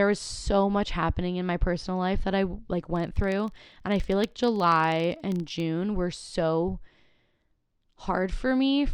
was so much happening in my personal life that I like went through and I feel like July and June were so hard for me